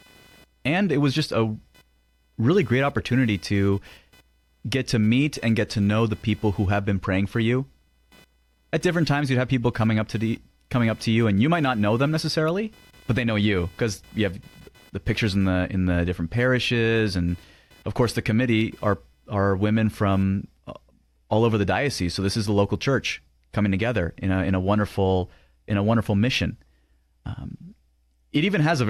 And it was just a really great opportunity to get to meet and get to know the people who have been praying for you at different times you'd have people coming up to the coming up to you and you might not know them necessarily, but they know you because you have the pictures in the in the different parishes and of course the committee are are women from uh, all over the diocese. So this is the local church coming together in a in a wonderful in a wonderful mission. Um, it even has a